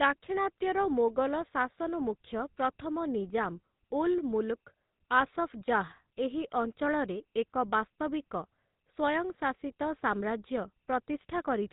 ଦାକ୍ଷିଣାତ୍ୟର ମୋଗଲ ଶାସନମୁଖ୍ୟ ପ୍ରଥମ ନିଜାମ୍ 'ଉଲ୍ ମୁଲ୍କ୍ ଆସଫ୍ ଜାହ୍‌' ଏହି ଅଞ୍ଚଳରେ ଏକ ବାସ୍ତବିକ ସ୍ୱୟଂଶାସିତ ସାମ୍ରାଜ୍ୟ ପ୍ରତିଷ୍ଠା କରିଥିଲେ